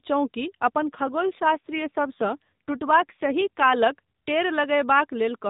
ओचौंकी अपन खगोलशास्त्री सबसँ टुटबाक सही कालक टेर लगयबाक लेल